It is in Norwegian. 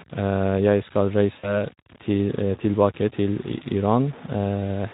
jeg skal reise til tilbake til i Iran